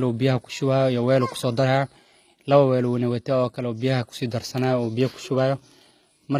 biyaha ku shubayo iyo weelo kusoo daraya. Lawa weelo wuxuna weydiin kaloo biyaha ku sii darsanaa oo biyo ku shubayo.